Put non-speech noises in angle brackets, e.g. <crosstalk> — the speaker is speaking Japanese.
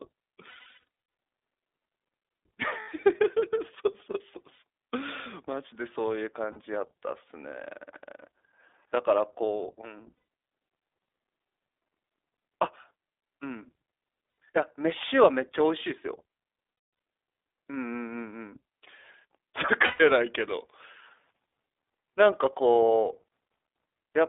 う <laughs> そうそうそうそうマジでそういう感じやったっすねだからこううんあうんいや飯はめっちゃ美味しいですようんうんうんうん <laughs> 食えないけどなんかこうや